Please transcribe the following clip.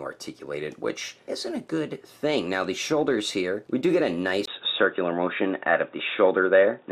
articulate it, which isn't a good thing. Now the shoulders here, we do get a nice circular motion out of the shoulder there,